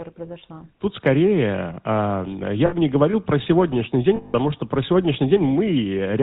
произошла? Тут скорее я бы не говорил про сегодняшний день, потому что про сегодняшний день мы